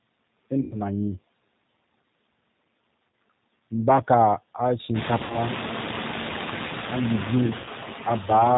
inu nanyi, mbaka a shinkapa anyibyin aba’a